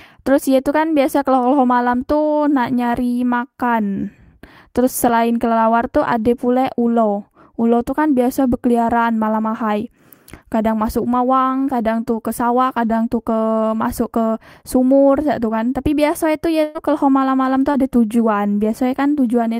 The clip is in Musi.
terus ye tu kan biaso e kleho kalo malam tu nak nyari makan terus selain kelelawar tu ade pulek ulo ulo tu kan biaso e berkeliaran malam ahay kadang masok uma wang kadang tu kesawah kadang tu ke masok ke sumur biasoe ye tu kleho malam malam tu ade tujuan biaso e ka tujuan e